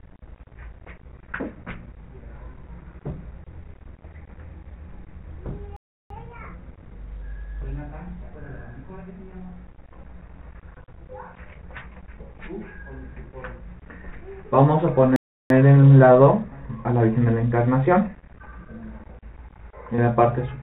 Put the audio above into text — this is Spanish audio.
Vamos a poner en un lado a la Virgen de la Encarnación, en la parte